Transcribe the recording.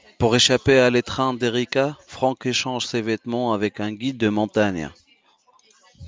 Pour échapper à l'étreinte d'Erika, Frank échange ses vêtements avec un guide de montagne.